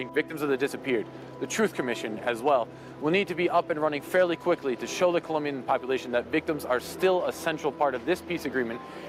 victims of the disappeared, the Truth Commission as well, will need to be up and running fairly quickly to show the Colombian population that victims are still a central part of this peace agreement